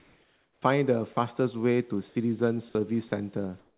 find the fastest way to Citizen Services Centre